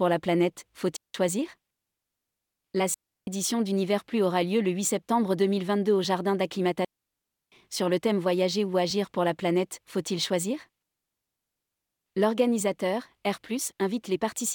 pour la planète, faut-il choisir La édition d'Univers Plus aura lieu le 8 septembre 2022 au Jardin d'acclimatation sur le thème Voyager ou agir pour la planète, faut-il choisir L'organisateur, R, invite les participants,